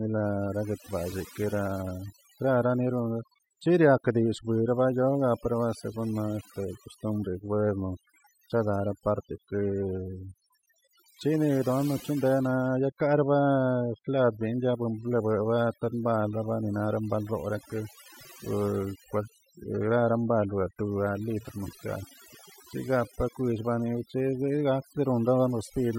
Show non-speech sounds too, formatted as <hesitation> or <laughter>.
chinilaa ratballee keraa knarari nor yirakdillꞌ kwibala yonga promes kona este koxtumbre chadara parte ke chini chondo nuchena yaklarba xtachbin xtanda beblebabe tamblababa nara balrore <hesitation> rarabal kwalquiera yitr mazkal chigapa kollbani guchezega teronraba recibirne